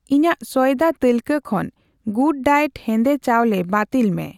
ᱤᱧᱟᱜ ᱥᱚᱭᱫᱟ ᱛᱟᱹᱞᱠᱟᱹ ᱠᱷᱚᱱ ᱜᱩᱰᱰᱟᱭᱮᱴ ᱦᱮᱸᱫᱮ ᱪᱟᱣᱞᱮ ᱵᱟᱹᱛᱤᱞ ᱢᱮ ᱾